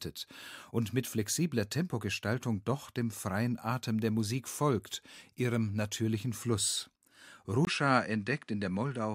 und mit flexibler Tempogestaltung doch dem freien Atem der Musik folgt, ihrem natürlichen Fluss. Ruscha entdeckt in der Moldau